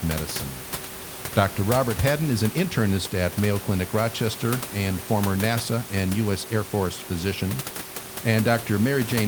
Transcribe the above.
medicine. Dr. Robert Haddon is an internist at Mayo Clinic Rochester and former NASA and U.S. Air Force physician. And Dr. Mary Jane